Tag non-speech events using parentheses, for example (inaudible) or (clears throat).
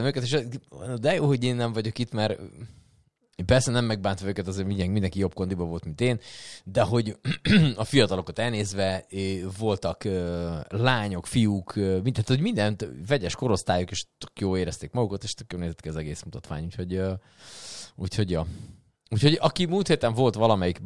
őket, és de jó, hogy én nem vagyok itt, mert én persze nem megbántva őket, azért mindenki, mindenki jobb kondiba volt, mint én, de hogy (clears throat) a fiatalokat elnézve voltak lányok, fiúk, mint, tehát, hogy mindent, vegyes korosztályok, és tök jó érezték magukat, és tök jó nézett ki az egész mutatvány, úgyhogy, úgyhogy ja. Úgyhogy aki múlt héten volt valamelyik,